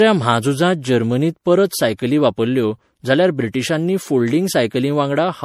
म्हाझुजांत जर्मनीन परत सायकली वापरल्यो, जाल्यार ब्रिटीशांनी फोल्डिंग सायकलींवांगडा